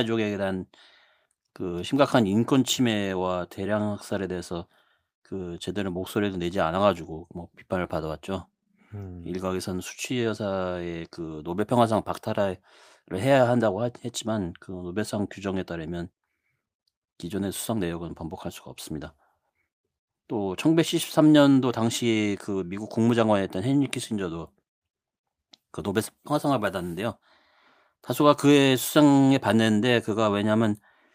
대한 그 심각한 인권 침해와 대량 학살에 대해서 그 제대로 목소리도 내지 않아가지고 뭐 비판을 받아왔죠. 음. 일각에서는 수치 여사의 그 노벨 평화상 박탈을 해야 한다고 했지만 그 노벨상 규정에 따르면 기존의 수상 내역은 번복할 수가 없습니다. 또 1973년도 당시 그 미국 국무장관이었던 헨리 키신저도 그 노벨 평화상을 받았는데요. 다수가 그의 수상에 반했는데 그가 왜냐하면